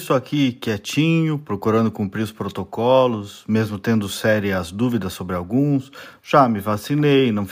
estou aqui quietinho, procurando cumprir os protocolos, mesmo tendo sérias dúvidas sobre alguns. Já me vacinei, não